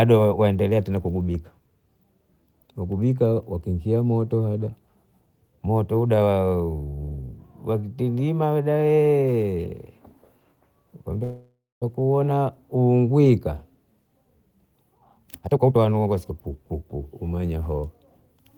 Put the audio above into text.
bado waendelea tena kugubika, ugubika wafifia moto moto uda watindima ukaona uingika hata ukautoa unga umanya